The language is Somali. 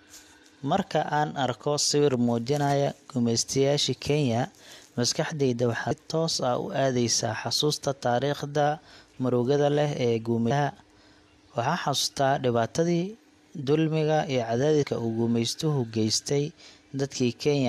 Marka aan arko sawir muujinaya gumeystayaashii Kenya, maskaxdayda waxay toos ah u aadaysaa xasuusta taariikhda murugada leh ee gumeystaha. Waxaan xasuustaa dhibaatadii, dulmiga, iyo cadaadiska uu gumeystuhu u geystay dadkii Kenyan